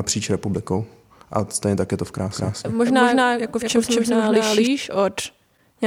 napříč republikou. A stejně tak je to v krásně. Možná, jako v čem se možná lišíš od